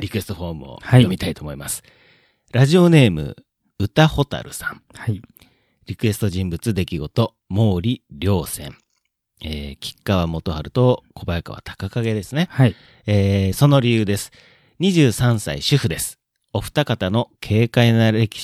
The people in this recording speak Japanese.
リクエストフォームを読みたいと思います、ラジオネーム歌ホタルさん、はい、リクエスト人物出来事毛利良泉えー、吉川元春と小早川隆景ですね、はいえー、その理由です23歳主婦ですお二方の軽快な歴